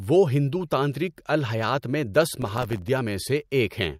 وہ ہندو تانترک الہیات میں دس مہاودیا میں سے ایک ہیں۔